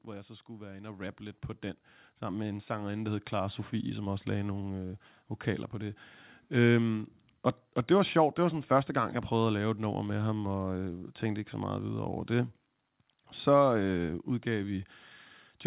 hvor jeg så skulle være inde og rappe lidt på den, sammen med en sangerinde, der hed Clara Sofie, som også lagde nogle øh, vokaler på det. Øhm, og, og det var sjovt. Det var sådan første gang, jeg prøvede at lave et nummer med ham, og øh, tænkte ikke så meget videre over det. Så øh, udgav vi